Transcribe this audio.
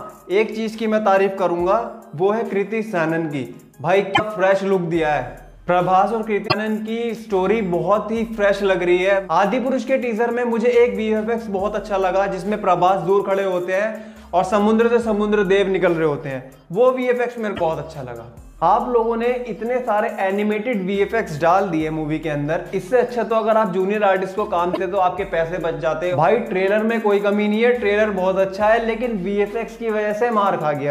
एक चीज़ की मैं तारीफ करूंगा वो है कृति सैनन की भाई फ्रेश लुक दिया है प्रभास और कृति सैनन की स्टोरी बहुत ही फ्रेश लग रही है आदि पुरुष के टीजर में मुझे एक वीएफएक्स बहुत अच्छा लगा जिसमें प्रभास दूर खड़े होते हैं और समुद्र से समुद्र देव निकल रहे होते हैं वो वीएफएक्स मेरे बहुत अच्छा लगा आप लोगों ने इतने सारे एनिमेटेड वी डाल दिए मूवी के अंदर इससे अच्छा तो अगर आप जूनियर आर्टिस्ट को काम देते तो आपके पैसे बच जाते भाई ट्रेलर में कोई कमी नहीं है ट्रेलर बहुत अच्छा है लेकिन वी की वजह से मार खा गया